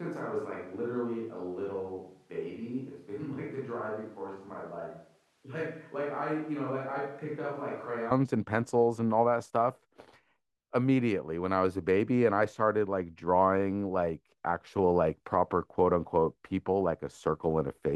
since I was like literally a little baby, it's been like the driving force in my life. Like like I, you know, like I picked up like crayons and pencils and all that stuff immediately when I was a baby and I started like drawing like actual like proper quote unquote people like a circle and a face